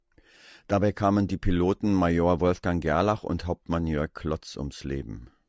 Dabei kamen die Piloten Major Wolfgang Gerlach und Hauptmann Jörg Klotz ums Leben.